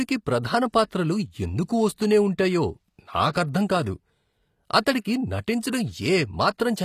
ప్రధాన పాత్రలు ఎందుకు వస్తూనే ఉంటాయో నాకర్థం కాదు. అతడికి నటించడం ఏమాత్రం